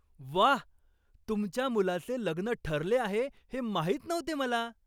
व्वा! तुमच्या मुलाचे लग्न ठरले आहे हे माहीत नव्हते मला!